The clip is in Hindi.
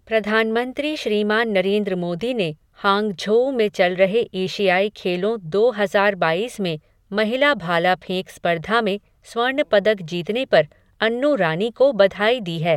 प्रधानमंत्री श्रीमान नरेन्द्र मोदी ने हांगझोऊ में चल रहे एशियाई खेलों दो हजार बाईस में महिला भाला फेंक स्पर्धा में स्वर्ण पदक जीतने पर अन्नू रानी को बधाई दी है।